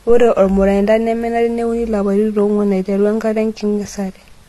Ore ormurendaa nemenare neuni lapaitin ong'wan aiteru enkata enkikesata.